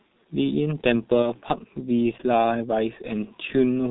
Lei Yin Temple Park Villas Rise and Chung